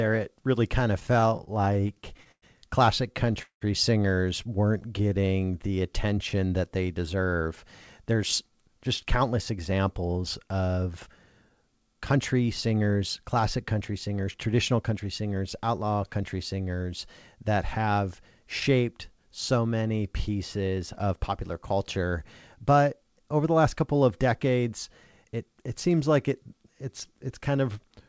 there, it really kind of felt like classic country singers weren't getting the attention that they deserve. There's just countless examples of country singers, classic country singers, traditional country singers, outlaw country singers that have shaped so many pieces of popular culture. But over the last couple of decades, it it seems like it it's it's kind of